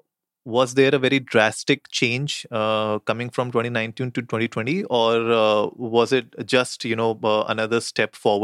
Was there a very drastic change uh, coming from 2019 to 2020, or was it just you know another step forward